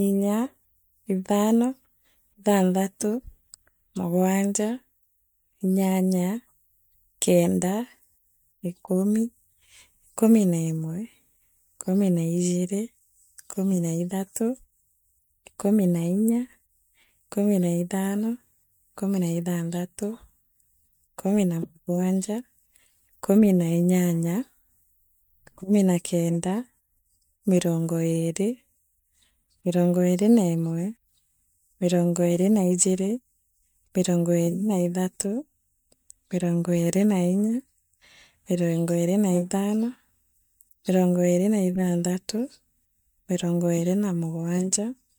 inya. ithano, ithanthanu, mugwanja, inyanya. kenda, ikumi, ikumi neemwe, ikumi naijiri, ikumi naithatu, ikumi nainya, ikumi naithano, ikumi naithanthatu, ikumi na mugwanja, ikumi na inyanya, ikumi na kenda. mirongo iiri, mirongo iiri nemwe, mirongo iiri na ijiri, mirongo iiri naithatu, mirongo iiri na inya, mirongo iiri na ithano. mirongo iiti na ithanthatu, mirongo iiri na mugwanja,